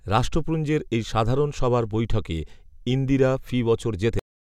রাষ্ট্রপূঞ্জের এই সাধারণ সভার বৈঠকে ইন্দিরা ফি বছর যেতেন